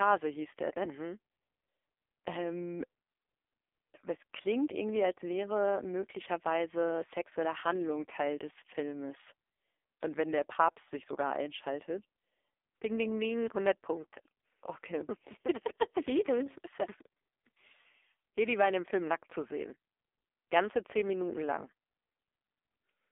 hieß der, denn? Ne? Mhm. Ähm, es klingt irgendwie, als wäre möglicherweise sexuelle Handlung Teil des Filmes. Und wenn der Papst sich sogar einschaltet. Ding, ding, ding, 100 Punkte. Okay. Edi war in dem Film nackt zu sehen. Ganze zehn Minuten lang.